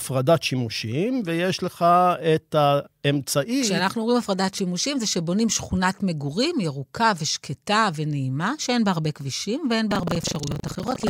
הפרדת שימושים, ויש לך את האמצעי... כשאנחנו אומרים הפרדת שימושים, זה שבונים שכונת מגורים ירוקה ושקטה ונעימה, שאין בה הרבה כבישים ואין בה הרבה אפשרויות אחרות,